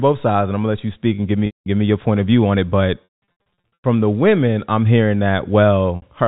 both sides, and I'm gonna let you speak and give me give me your point of view on it. But from the women, I'm hearing that well, her